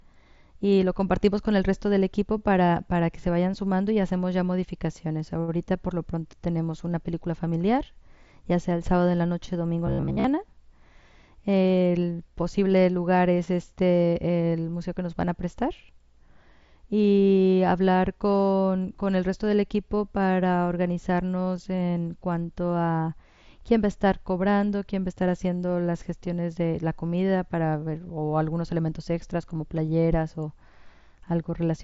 y lo compartimos con el resto del equipo para, para que se vayan sumando y hacemos ya modificaciones? Ahorita por lo pronto tenemos una película familiar, ya sea el sábado en la noche, domingo en la mañana. El posible lugar es este, el museo que nos van a prestar y hablar con, con el resto del equipo para organizarnos en cuanto a quién va a estar cobrando, quién va a estar haciendo las gestiones de la comida para ver o algunos elementos extras como playeras o algo